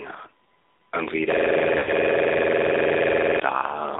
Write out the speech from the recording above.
irgendwie, da da